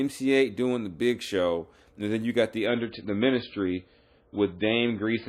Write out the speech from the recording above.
MC Eiht doing the Big Show, and then you got the under the Ministry with Dame Grease